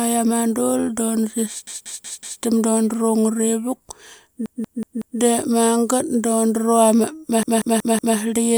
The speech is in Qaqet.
i ama dul duna sistam dundru ngarivuk, dep magat dundru ama